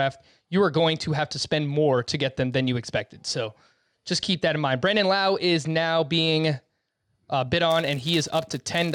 draft, you are going to have to spend more to get them than you expected. So just keep that in mind. Brandon Lowe is now being uh, bid on, and he is up to